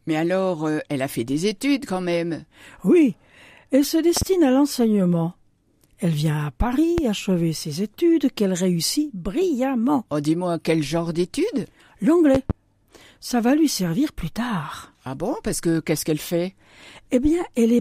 Mais alors, euh, elle a fait des études quand même. Oui, elle se destine à l'enseignement. Elle vient à Paris achever ses études qu'elle réussit brillamment. Oh, dis-moi, quel genre d'études L'anglais. Ça va lui servir plus tard. Ah bon Parce que qu'est-ce qu'elle fait Eh bien, elle est